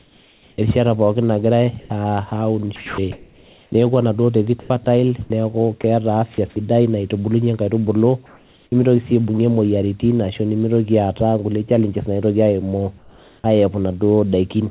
erishata pookin nagirai aa aunishore. Neeku enaduo terit fertile, neeku keeta afya naitubulunye inkaitubulu nemitoki sii aibung'ie imoyiaritin ashu nemitoki aata inkulie challenges naitoki aimu aiyepu inaduo daikin.